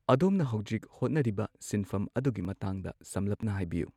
ꯑꯗꯣꯝꯅ ꯍꯧꯖꯤꯛ ꯍꯣꯠꯅꯔꯤꯕ ꯁꯤꯟꯐꯝ ꯑꯗꯨꯒꯤ ꯃꯇꯥꯡꯗ ꯁꯝꯂꯞꯅ ꯍꯥꯏꯕꯤꯌꯨ